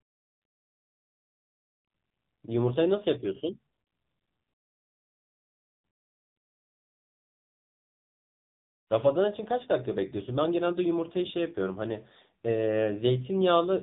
Yumurtayı nasıl yapıyorsun? Rafadan için kaç dakika bekliyorsun? Ben genelde yumurtayı şey yapıyorum. Hani eee zeytinyağlı